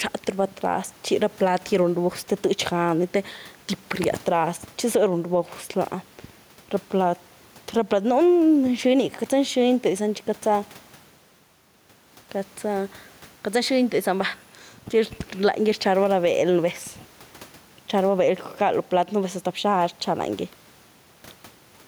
xat raba trast, chi raa plat gi run raba gus te tëtx gany, te tip riad trast, txi zy run raba gus lany, ra plat gí, ra plat nuny nxiny, cat za nxiny te zany txi queit za, queit za, queit za nxiny te zany va, txi lany gy rtxa raba ra beel nu’ vez rtxa raba beel gaá lo plat, nu’ vez hasta bxady rtcha lany gy.